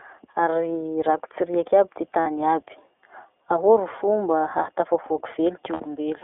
ary rakotsy riaky aby ty tany aby. Ahoa ry fomba hahatafavoaky velo ty olombelo?